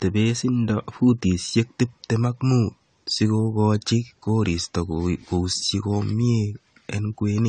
tebeesindo futisiek tiptem ak mut sikogochi koristo kousyi komie en kwenet.